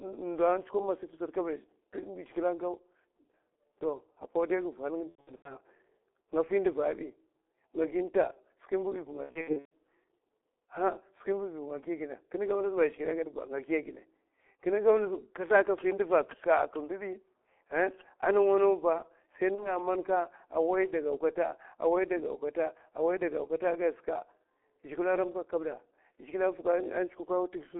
zhigilè agau a pau di halnag di maka skwi mbèla kabi ba nga giya ginè. kinè gau ngasa ba a zhigilè a gada ba ka nga giya ginè nga zlaha, nga zlaha a nga fi nduva a ka ndo bi nènga nawa ba ka away da gau kata away da gau kata, away da gau kata aka gad sèka zhigilè a ramka kabida, zigilè a tsuka tè hud